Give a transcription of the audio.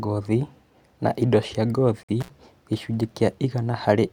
ngothi na indo cia ngothi gĩcunjĩ kia igana harĩ